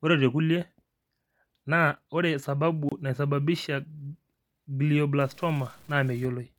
ore tekulie, naa ore sababu naisababisha glioblastoma naa meyioloi.